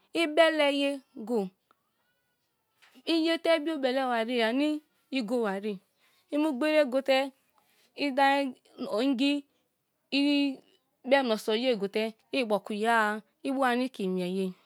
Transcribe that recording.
i bele ye goi i ye te i bio bele bari-e anie i go bari-e i mu gberie gote i da or i ngii be m'nosa ye gote i bioku ye a ibu anii i ke mie yer